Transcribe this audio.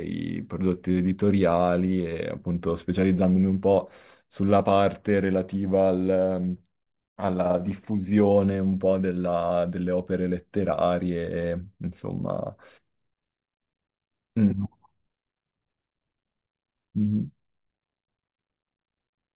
i prodotti editoriali e appunto specializzandomi un po' sulla parte relativa al- alla diffusione un po' della- delle opere letterarie, insomma. Mm. mm-hmm.